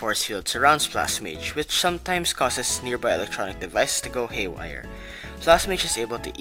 force field surrounds Plasmage, which sometimes causes nearby electronic devices to go haywire. Plasmage is able to